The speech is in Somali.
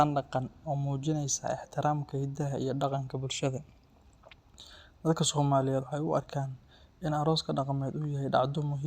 dadka somaaliyeed waa dacdo muhiim